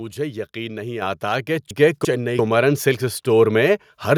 مجھے یقین نہیں آتا کہ چنئی کے کمارن سلکس اسٹور میں ہر